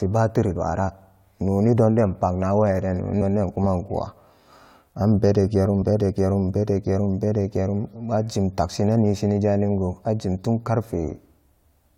battery bara nonidonde inpagna wayaden noni donden kuma inguwa an ibede gerum inbede gerum inbede gerum inbede gerum inbajim takshinani shini jalingo ajimtun karfe